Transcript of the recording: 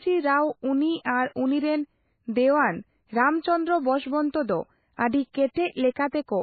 ᱨᱟᱣ ᱩᱱᱤ ᱟᱨ ᱩᱱᱤᱨᱮᱱ ᱫᱮᱣᱟᱱ ᱨᱟᱢᱪᱚᱱᱫᱨᱚ ᱵᱚᱥᱵᱚᱱᱛᱚ ᱫᱚ ᱟᱹᱰᱤ ᱠᱮᱴᱮᱡ ᱞᱮᱠᱟᱛᱮ ᱠᱚ